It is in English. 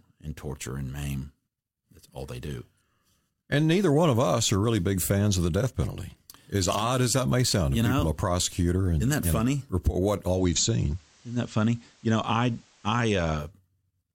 and torture and maim. That's all they do. And neither one of us are really big fans of the death penalty. As odd as that may sound, you know, a prosecutor and isn't that and funny? Report what all we've seen. Isn't that funny? You know, I I uh,